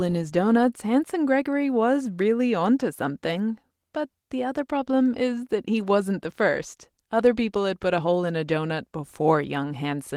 in his donuts, Hanson Gregory was really onto something. But the other problem is that he wasn't the first. Other people had put a hole in a donut before young Hanson.